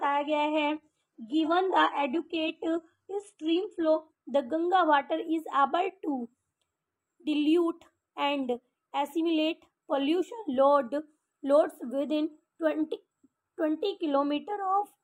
बताया गया है given the adequate stream flow the Ganga water is able to dilute and and pollution load loads within twenty twenty kilometre of